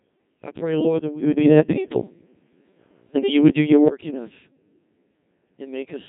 I pray, Lord, that we would be that people and that you would do your work in us and make us